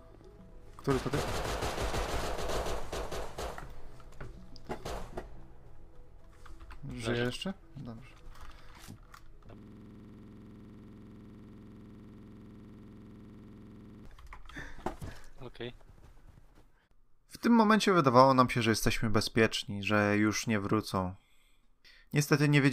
Który to ty? Żyje jeszcze? Dobrze. Double Okej. Okay. W tym momencie wydawało nam się, że jesteśmy bezpieczni, że już nie wrócą. Niestety nie